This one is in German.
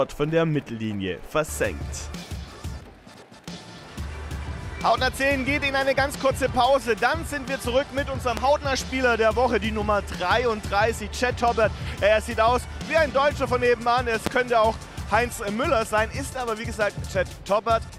von der Mittellinie versenkt. Hautner 10 geht in eine ganz kurze Pause. Dann sind wir zurück mit unserem Hautner Spieler der Woche, die Nummer 33, Chad Tobert. Er sieht aus wie ein Deutscher von nebenan. Es könnte auch Heinz Müller sein, ist aber wie gesagt Chad Toppert.